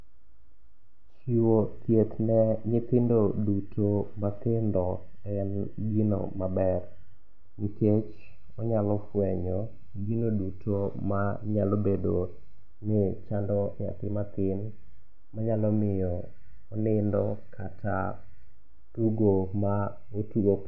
Chiwo thieth ne nyithindo duto mathindo en gino maber nkech onyalo fwenyo gino duto manyalobedo ni chando nyathi mathin manyalo miyo onindo kata tugo ma otugo